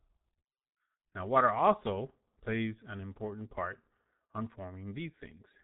Now, water also plays an important part on forming these things.